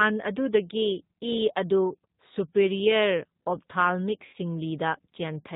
ꯑꯗꯨꯗꯒꯤ ꯏ ꯑꯗꯨ ꯁꯨꯄꯦꯔꯤꯌꯔ ꯑꯣꯞꯊꯥꯜꯃꯤꯛ ꯁꯤꯡꯂꯤꯗ ꯆꯦꯟꯊꯩ꯫